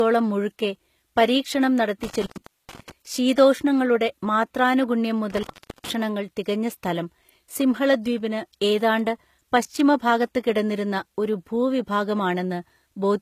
മുഴുക്കെ പരീക്ഷണം നടത്തി ശീതോഷ്ണങ്ങളുടെ മാത്രാനുഗുണ്യം ലക്ഷണങ്ങൾ തികഞ്ഞ സ്ഥലം സിംഹളദ്വീപിനു ഏതാണ്ടു പശ്ചിമഭാഗത്തു കിടന്നിരുന്ന ഒരു ഭൂവിഭാഗമാണെന്നു